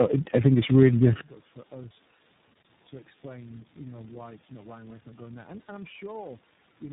it, I think it's really difficult for us to explain, you know, why it's not right and why it's not going there. And, and I'm sure, you